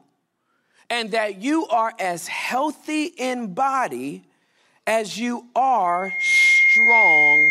and that you are as healthy in body as you are strong